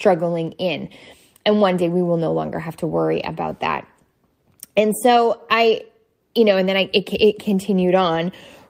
struggling in and one day we will no longer have to worry about that and so I you know, and then I, it, it continued on.